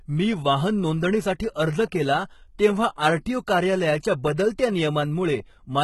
मी वाहन नोंदणीसाठी अर्ज केला तेव्हा आर.टी.ओ. कार्यालयाच्या बदलत्या नियमांमुळे